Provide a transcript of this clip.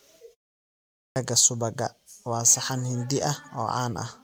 Digaagga subagga waa saxan Hindi ah oo caan ah.